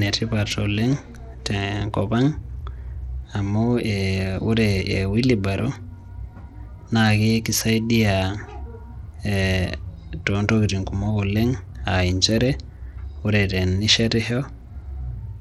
enetipat oleng' tenko ang' amu ee ore e wheelbarrow naa kisaidia ee toontokitin kumok oleng' aa nchere ore tenishetisho